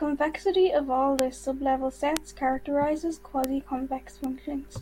convexity of all the sublevel sets characterizes quasiconvex functions.